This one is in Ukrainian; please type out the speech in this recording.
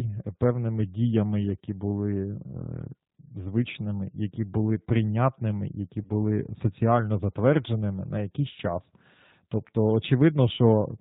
певними діями, які були е, звичними, які були прийнятними, які були соціально затвердженими на якийсь час. Тобто, очевидно, що